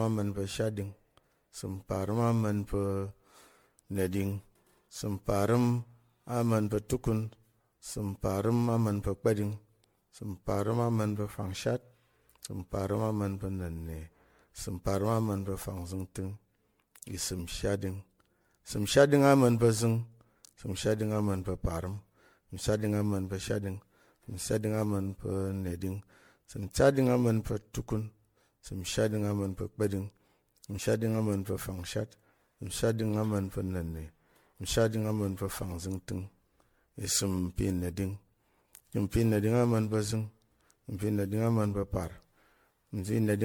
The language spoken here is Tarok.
ama̱n pa̱ shaɗing isəm parəm ama̱n pa̱ neɗing isəm parəm ama̱n pa̱ tukun isəm parəm ama̱n pa̱ kpa̱ɗing isəm parəm ama̱n pa̱ fangshat isəm parəm ama̱n pa̱ na̱nne isəm parəm ama̱n fangzəngtəng isəm shaɗing isəm shatɗin ama̱n pa̱ zəng isəm shatɗing ama̱n pa̱ parəm isəm shatɗing ama̱n pa̱ shatɗing isəm shatɗing ama̱n pa̱ neɗing isəm shatɗing ama̱n pa̱ tukun isəm shatɗing ama̱n pa̱ kpa̱ɗing isəm shatɗing ama̱n pa̱ fangshat isəm shatɗing ama̱n pa̱ na̱nne isəm shatɗing ama̱n pa̱ fangzəngtəng isəm pi neɗing isəm pi neɗing ama̱n pa̱ zəng isəm pi neɗing ama̱n pa̱ par isəm pi neɗing